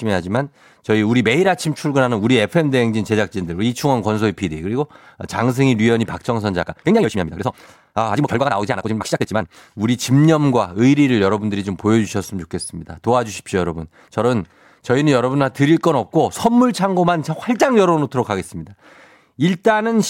하지만 저희 우리 매일 아침 출근하는 우리 FM대행진 제작진들, 이충원 권소희 PD, 그리고 장승희, 류현이, 박정선 작가 굉장히 열심히 합니다. 그래서 아, 아직 뭐 결과가 나오지 않았고 지금 막 시작됐지만 우리 집념과 의리를 여러분들이 좀 보여주셨으면 좋겠습니다. 도와주십시오, 여러분. 저는 저희는 여러분한테 드릴 건 없고 선물 창고만 활짝 열어놓도록 하겠습니다. 일단은